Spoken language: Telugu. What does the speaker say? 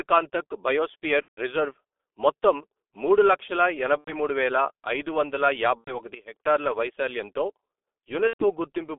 అమర్కాంతక్ బయోస్పియర్ రిజర్వ్ మొత్తం మూడు లక్షల ఎనభై మూడు వేల ఐదు వందల యాభై ఒకటి హెక్టార్ల వైశాల్యంతో యునెస్కో గుర్తింపు